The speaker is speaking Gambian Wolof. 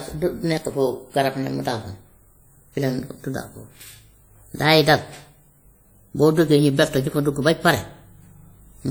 du nekk fu periode bu ne mu dal ma, beneen ma ne ko tëddaat foofu. Da lay dal, boo jógee yii def ko dukk dukk bay pare nga